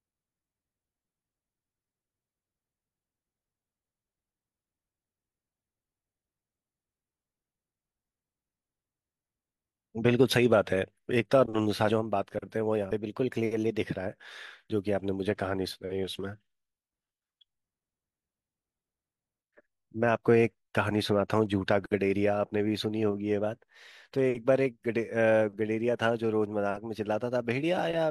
बिल्कुल सही बात है एकता और अनुशासन जो हम बात करते हैं वो यहाँ पे बिल्कुल क्लियरली दिख रहा है जो कि आपने मुझे कहानी सुनाई उसमें मैं आपको एक कहानी सुनाता हूँ झूठा गडेरिया आपने भी सुनी होगी ये बात तो एक बार एक गडे, अ, गडेरिया था जो रोज मजाक में चिल्लाता था भेड़िया आया